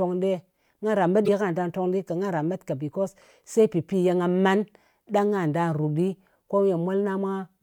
to di e? Nga ran met ɗi ka, becos se pɨpi ye nga man ɗang ka nda ru ɗi, ko ye molna mwa